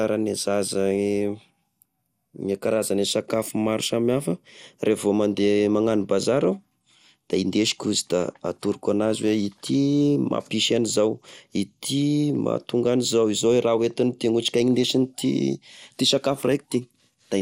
afantarane zaza e karazany e sakafo maro samy hafa: rehefa mandeha magnano bazara aho: da indesiko izy da atoroko anazy hoe: ity mampisy an'izao, ity mahatonga an'izao, izao e raha hoetin'ity gne otrikaina indesin'ity, ity sakafo raiky ity! Da